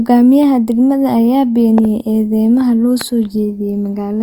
Hogaamiyaha degmada ayaa beeniyay eedeymaha loo soo jeediyay magaalada.